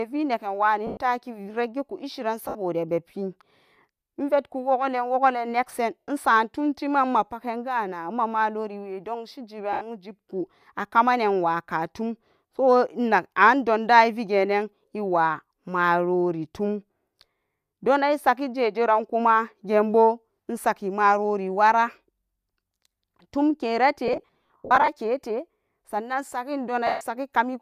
vi neken wani intaki reggiku ishiran saboda ba pen, invenku wogben woglen negsen isa tumtiman imapa kan kana ima maloriwe donshi giban injibku akamananwa ka tum, so inag donda ibi genan iwa marari tum, donan isaki jeje vankuma ayebo isaki marori wara tumke rate wara kete sannan sagin donan isagi kami